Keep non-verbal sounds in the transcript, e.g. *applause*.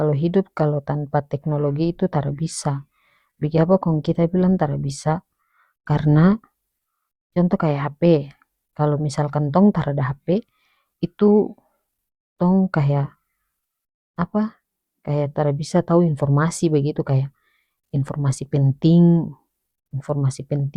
kalo hidup kalo tanpa teknologi itu tara bisa bikiapa kong kita bilang tara bisa karena contoh kaya hp kalo misalkan tong tarada hp itu tong kaya *noise* apa kaya tara bisa tau informasi bagitu kaya informasi penting informasi penting